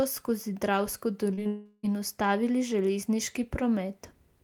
skozi dravsko dolino in ustavili železniški promet.